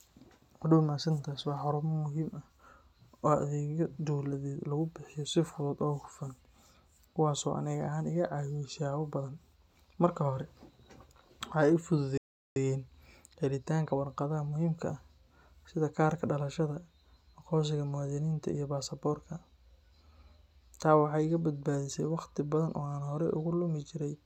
Huduma Centres waa xarumo muhiim ah oo adeegyo dawladeed lagu bixiyo si fudud oo hufan, kuwaas oo aniga ahaan iga caawiyay siyaabo badan. Marka hore, waxay ii fududeeyeen helitaanka warqadaha muhiimka ah sida kaarka dhalashada, aqoonsiga muwaadiniinta iyo baasaboorka. Taa waxay iga badbaadisay waqti badan oo aan horay ugu lumi jiray